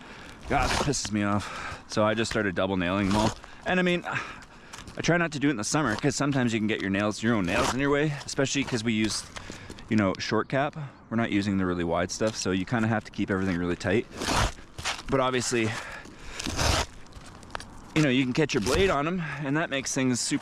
god it pisses me off so i just started double nailing them all and i mean i try not to do it in the summer because sometimes you can get your nails your own nails in your way especially because we use you know, short cap. We're not using the really wide stuff, so you kind of have to keep everything really tight. But obviously, you know, you can catch your blade on them, and that makes things super